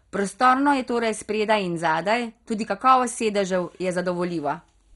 Prostorno je torej spredaj in zadaj, tudi kakovost sedežev je zadovoljiva.